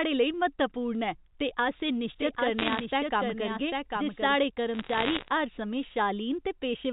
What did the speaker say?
लेई म्हत्तवपूर्ण ऐ, ते अस एह् निश्चत करने आस्तै कम्म करगे जे साढ़े कर्मचारी हर समें शालीन ते पेशेवर